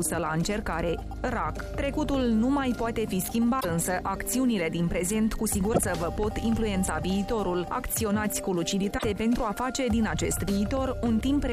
pusă la încercare. Rac, trecutul nu mai poate fi schimbat, însă acțiunile din prezent cu siguranță vă pot influența viitorul. Acționați cu luciditate pentru a face din acest viitor un timp